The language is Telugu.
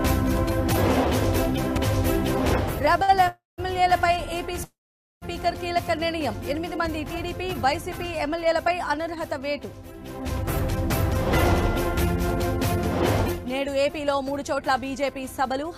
రెబల్ ఎమ్మెల్యేలపై ఏపీ స్పీకర్ కీలక నిర్ణయం ఎనిమిది మంది టీడీపీ వైసీపీ ఎమ్మెల్యేలపై అనర్హత వేటు నేడు ఏపీలో మూడు చోట్ల బీజేపీ సభలు